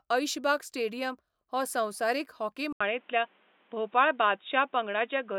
Aishbagh stadium हो संवसारीक hockey माळेंतल्या भोपाळ बादशहा पंगडाचें